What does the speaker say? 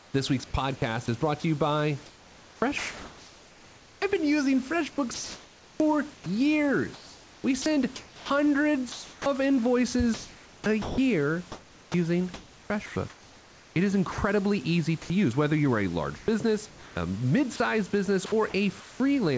This week's podcast is brought to you by FreshBooks. I've been using FreshBooks for years. We send hundreds of invoices a year using FreshBooks. It is incredibly easy to use. Whether you are a large business, a mid sized business, or a freelancer,